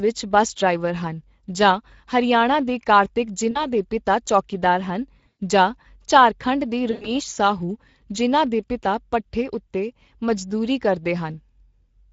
ਵਿੱਚ bus driver ਹਨ, ਜਾਂ ਹਰਿਆਣਾ ਦੇ ਕਾਰਤਿਕ ਜਿਨ੍ਹਾਂ ਦੇ ਪਿਤਾ ਚੌਕੀਦਾਰ ਹਨ, ਜਾਂ ਝਾਰਖੰਡ ਦੇ ਰਮੇਸ਼ ਸਾਹੂ ਜਿਨ੍ਹਾਂ ਦੇ ਪਿਤਾ ਭੱਠੇ ਉੱਤੇ ਮਜ਼ਦੂਰੀ ਕਰਦੇ ਹਨ।